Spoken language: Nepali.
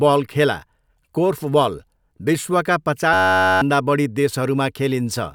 बल खेला, कोर्फबल विश्वका पचासवटाभन्दा बढी देशहरूमा खेलिन्छ।